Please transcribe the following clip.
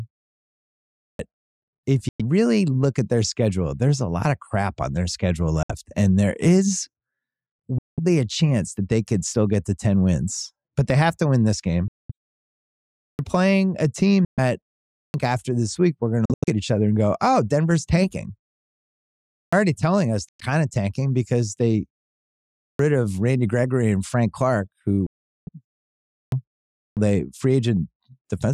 but if really look at their schedule, there's a lot of crap on their schedule left. And there is weirdly a chance that they could still get to 10 wins, but they have to win this game. playing a team that think after this week, we're going to look at each other and go, oh, Denver's tanking. I already telling us they're kind of tanking because they rid of Randy Gregory and Frank Clark, who know, they free agent defensive